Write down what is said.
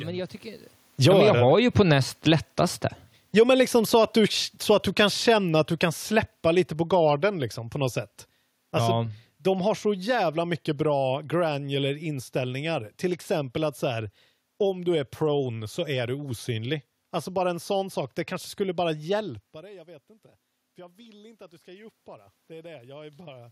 Ja, men jag tycker... Ja, men jag har ju på näst lättaste. Jo, men liksom så att, du, så att du kan känna att du kan släppa lite på garden liksom, på något sätt. Alltså, ja. De har så jävla mycket bra granular inställningar. Till exempel att så här, om du är prone så är du osynlig. Alltså bara en sån sak. Det kanske skulle bara hjälpa dig, jag vet inte. För jag vill inte att du ska ge upp bara. Det är det. Jag är bara...